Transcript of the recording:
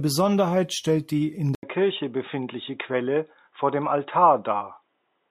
Besonderheit stellt die in der Kirche befindliche Quelle vor dem Altar dar.